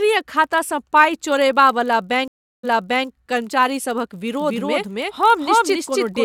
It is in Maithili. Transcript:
खातासँ पाई चोरयबा वला बैंक कर्मचारीसभक विरोधमे हम निश्चित कोनो